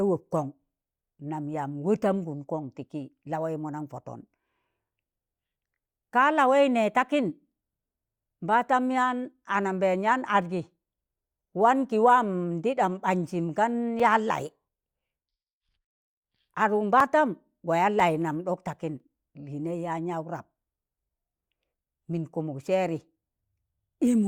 wọpkọṇ nam yam wọtamgọn kọn tị kị lawaị mọ nọn pọtọn, ka lawaị nẹ takịn nbaastọm yan anambẹẹn yaan adgị wan kị wamọn tịdam ɓaasịm gan yaan laị adụk nbaatam wa yan laị nam ɗọk takịn lịịnẹi yaan yaụ rap, mịn kụmụk sẹrị ịmụ